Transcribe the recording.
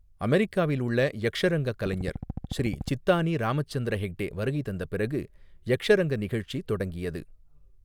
அமெரிக்காவில் உள்ள யக்ஷரங்க கலைஞர் ஸ்ரீ சித்தானி ராமச்சந்திர ஹெக்டே வருகை தந்த பிறகு யக்ஷரங்க நிகழ்ச்சி தொடங்கியது.